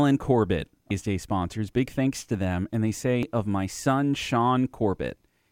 Ellen Corbett today's day sponsors. Big thanks to them. And they say of my son, Sean Corbett.